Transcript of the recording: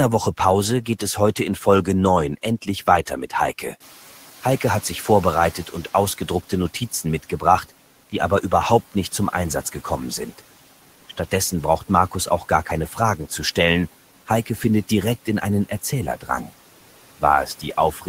Woche Pause geht es heute in Folge 9 endlich weiter mit Heike. Heike hat sich vorbereitet und ausgedruckte Notizen mitgebracht, die aber überhaupt nicht zum Einsatz gekommen sind. Stattdessen braucht Markus auch gar keine Fragen zu stellen, Heike findet direkt in einen Erzählerdrang. War es die